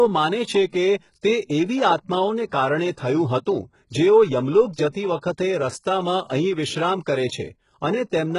માને છે કે તે એવી આત્માઓને કારણે થયું હતું જેઓ યમલોક જતી વખતે રસ્તામાં અહીં વિશ્રામ કરે છે અને તેમના